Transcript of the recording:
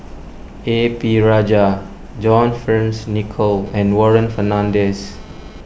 A P Rajah John Fearns Nicoll and Warren Fernandez